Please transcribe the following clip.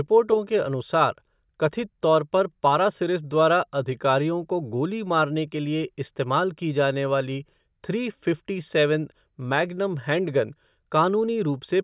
रिपोर्टों के अनुसार, कथित तौर पर पारासिरिस द्वारा अधिकारियों को गोली मारने के लिए इस्तेमाल की जाने वाली three fifty seven magnum handgun कानूनी रूप से